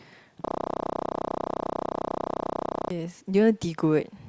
is you know D good